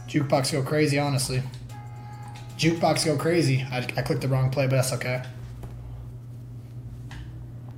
jukebox go crazy, honestly. Jukebox go crazy. I, I clicked the wrong play, but that's okay.